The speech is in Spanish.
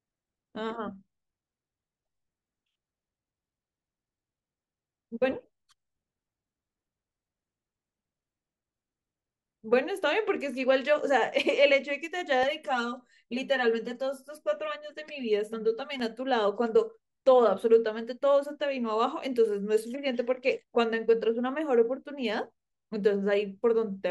Ajá. Bueno, bueno, está bien, porque es que igual yo, o sea, el hecho de que te haya dedicado literalmente todos estos cuatro años de mi vida estando también a tu lado, cuando todo, absolutamente todo se te vino abajo, entonces no es suficiente porque cuando encuentras una mejor oportunidad, entonces ahí por donde te